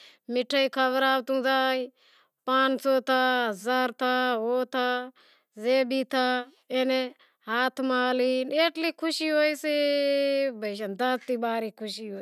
مٹھائی کھوراشوں زائے، پانس سو تھا ہزار تھا ہو تھا ایک اینے ہاتھ میں لا ایتلی خوشی ہوشے